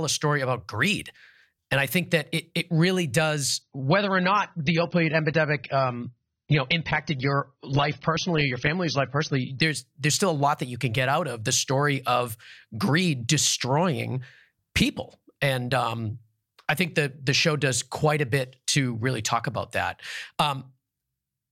a story about greed. And I think that it, it really does, whether or not the opioid epidemic, um, you know, impacted your life personally or your family's life personally, there's there's still a lot that you can get out of the story of greed destroying people. And um, I think the the show does quite a bit to really talk about that. Um,